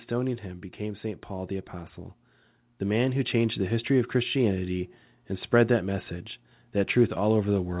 stoning him became St. Paul the Apostle, the man who changed the history of Christianity and spread that message, that truth all over the